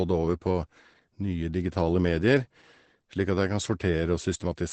det over på nye digitale medier slik at jeg kan sortere og systematisere.